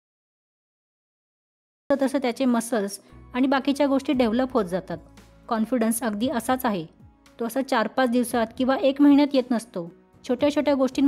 तसं त्याचे मसल्स आणि बाकीच्या गोष्टी डेव्हलप होत जातात कॉन्फिडन्स अगदी असाच आहे तो असा चार पाच दिवसात किंवा एक महिन्यात येत नसतो छोट्या छोट्या गोष्टींमध्ये